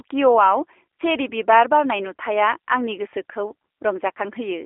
टकिअ'आव चेरि बिबार बारनाय नुथाइया आंनि गोसोखौ रंजाखांहोयो।